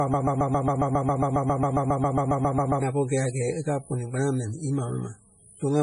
a pɔri gɛi a gɛɛ e káa a kpono kpanaŋ mɛni ímaa mɛni ma. So ŋá